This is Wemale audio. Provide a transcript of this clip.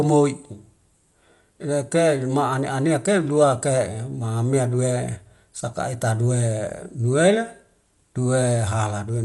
ehomoi eike maane aneake duake'e ma hamea duwe sakaita duwe duwele duwe hala